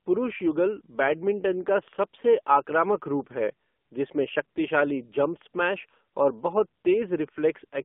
पुरुष युगल बैडमिंटन का सबसे आक्रामक रूप है, जिनमे शक्तिशाली जंप स्मैश और बहुत तेज़ रिफ़्लेक्स